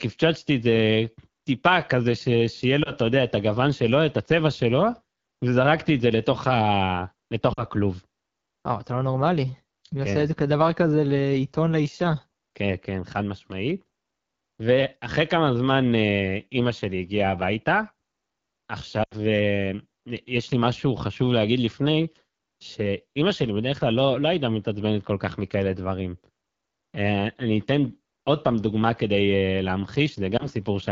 קפצ'צ'תי את זה טיפה כזה ש, שיהיה לו, אתה יודע, את הגוון שלו, את הצבע שלו, וזרקתי את זה לתוך, ה, לתוך הכלוב. אה, אתה לא נורמלי. מי כן. עושה את זה כדבר כזה לעיתון לאישה? כן, כן, חד משמעית. ואחרי כמה זמן אה, אימא שלי הגיעה הביתה, עכשיו, אה, יש לי משהו חשוב להגיד לפני, שאימא שלי בדרך כלל לא, לא הייתה מתעצבנת כל כך מכאלה דברים. אה, אני אתן עוד פעם דוגמה כדי אה, להמחיש, זה גם סיפור שאני